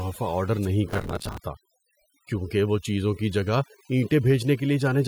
تحفہ آرڈر نہیں کرنا چاہتا کیونکہ وہ چیزوں کی جگہ اینٹیں بھیجنے کے لیے جانے